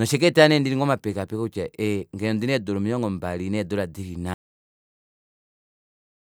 nosheeketa nee ndininge omapekaapeko kutya ee ngee ondina eedula omilongo mbali needula nhano